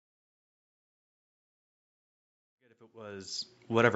say specific, they mean damn specific. I forget if it was whatever